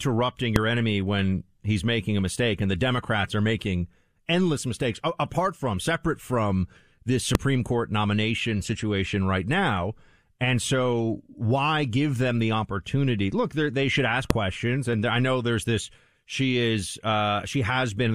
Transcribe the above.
interrupting your enemy when he's making a mistake, and the Democrats are making endless mistakes a- apart from, separate from this Supreme Court nomination situation right now. And so why give them the opportunity? Look, they should ask questions. And I know there's this, she is, uh, she has been in